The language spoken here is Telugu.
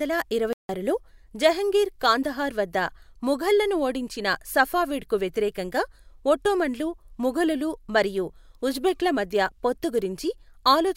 ఇరవై ఆరులో, జహంగీర్ కాందహార్ వద్ద ముఘల్లను ఓడించిన సఫావిడ్కు వ్యతిరేకంగా ఒట్టోమన్లు, ముఘలులు మరియు ఉజ్బెక్ల మధ్య పొత్తు గురించి